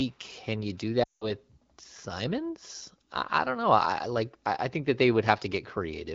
can you do that with Simons? I, I don't know. I like I, I, think that they would have to get creative.